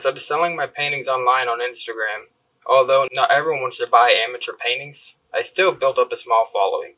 started selling my paintings online on Instagram. Although not everyone wants to buy amateur paintings, I still built up a small following.